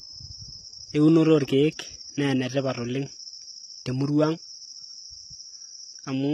eunoto orkeek, naa ene tipat oleng temurua ang'.amu